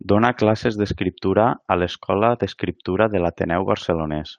Dona classes d'escriptura a l'Escola d'Escriptura de l'Ateneu Barcelonès.